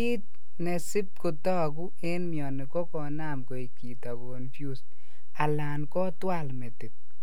Kit ne sip kotagu en mioni ko konam koig chito confused alan kotwal metit.